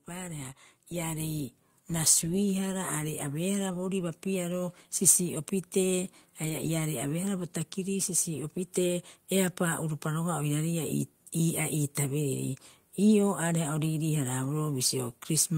eipaareha iarei rasuihara aarei abeehara boorii bapiaro sisi'opitee haia iarei abeehara bo takirii sisi'opitee eapaa uropa roga'a oiraarei ii'aa- ii'aa ii tabiriri. Ii'oo iareha o riirii- haraboroo bisio krismas